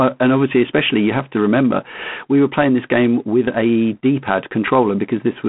uh, and obviously, especially, you have to remember, we were playing this game with a D-pad controller because this